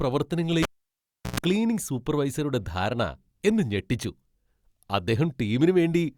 പ്രവർത്തനങ്ങളെയും ക്ലീനിംഗ് സൂപ്പർവൈസറുടെ ധാരണ എന്നെ ഞെട്ടിച്ചു. അദ്ദേഹം ടീമിന് വേണ്ടി